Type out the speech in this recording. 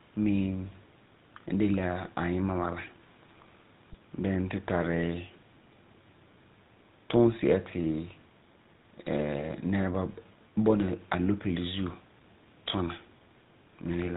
de la ayima. Then tu tari tunsi'a ti nɛreba bɔna alopɛle zuo tuna mi de